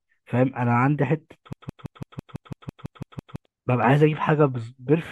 فاهم انا عندي حتة ببقى عايز اجيب حاجه بز- بيرفكت